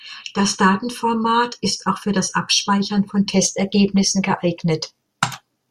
Das Datenformat ist auch für das Abspeichern von Testergebnissen geeignet.